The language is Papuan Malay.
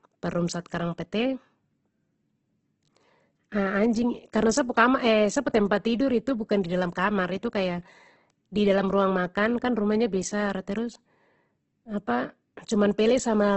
perumsat karang pete. Ah anjing-karna sa pu kamar sa pu tempat tidur itu bukan di dalam kamar itu kaya di dalam ruang makan kan rumahnya besar terus cuman pele sama